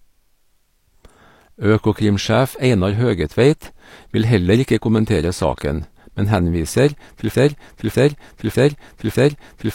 Økokrim-sjef Einar Høgetveit vil heller ikke kommentere saken, men henviser til